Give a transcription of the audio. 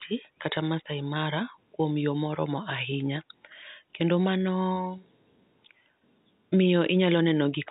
gn Maasai Mara kuom yo morom ainya kendo mano miyo inyalo neno gik